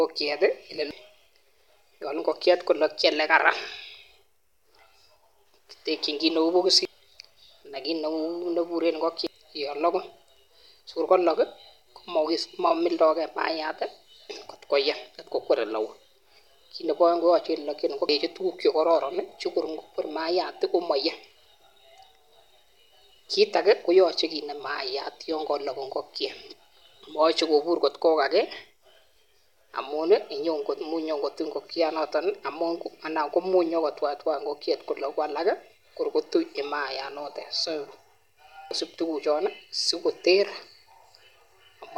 ngokiet olelokyin olekararan kitekyin kii neu bokosit nekararan yekalok ngokiet komebut mayat akoyei eng oleui kit Nebo aeng KO olelokyin ngokiet kindechi tukuk chekororon sikongokwer mayat komayoei singobur mayat ak ngokiet matkotwaitwai sikoyesyo